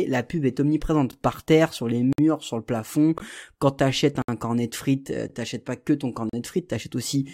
la pub est omniprésente par terre, sur les murs, sur le plafond. Quand t'achètes un cornet de frites, euh, t'achètes pas que ton cornet de frites, t'achètes aussi